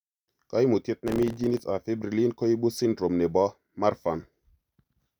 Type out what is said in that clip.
Koimutyet nemii geneit ab fibrillin koibu syndrome nebo Marfan